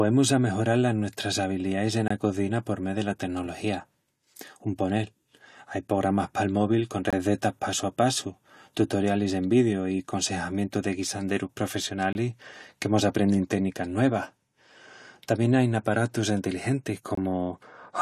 poemus amejoral las nuestras abeliais ena cozina por mé dela tenología. Un ponel, ai pogramas pal mobi con rezetas passu a passu, tutorialis en vidiu i consejamientus de guisanderus professionalis que mos aprendin ténicas nuevas. Tamién ain aparatus enteligentis, como